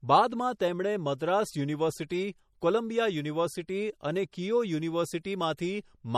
બાદમાં તેમણે Madras university, Columbia university અને કીયો યુનિવર્સિટીમાંથી